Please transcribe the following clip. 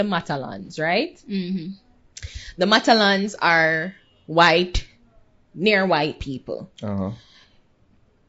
Matalons, right? Mm-hmm. The Matalons are white, near white people. Uh-huh.